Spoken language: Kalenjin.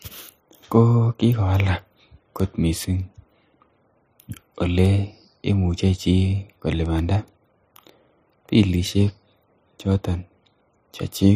ko kikowalak, oliemuche chi kolibanda pilisiek choton Chechik